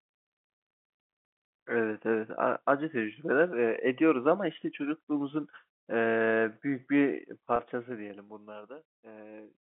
Evet evet A- acı tecrübeler e, ediyoruz ama işte çocukluğumuzun e, büyük bir parçası diyelim bunlarda. E,